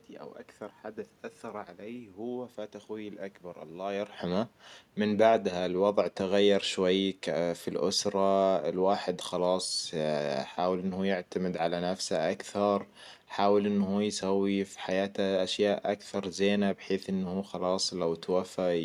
او أكثر حدث اثر علي هو وفاة اخوي الأكبر الله يرحمه من بعدها الوضع تغير شوي في الأسرة الواحد خلاص حاول ان هو يعتمد على نفسه اكثر حاول إنه هو يسويه في حياته أكثر زينة بحيث إنه هو خلاص لو إتوفى